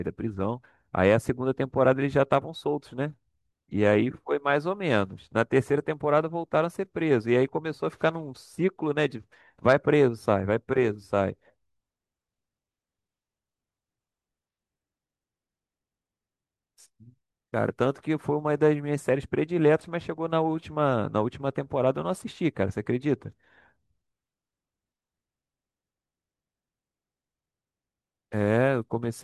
da prisão. Aí a segunda temporada eles já estavam soltos, né? E aí foi mais ou menos. Na terceira temporada voltaram a ser presos. E aí começou a ficar num ciclo, né? De vai preso, sai, vai preso, sai. Cara, tanto que foi uma das minhas séries prediletas, mas chegou na última, na última temporada eu não assisti, cara. Você acredita? É, eu comecei